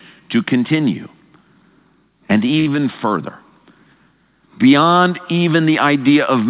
to continue and even further, beyond even the idea of